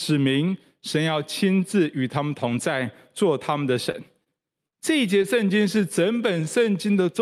子民，神要亲自与他们同在，做他们的神。”这一节圣经是整本圣经的